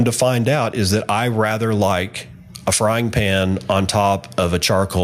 to find out is that I rather like a frying pan on top of a charcoal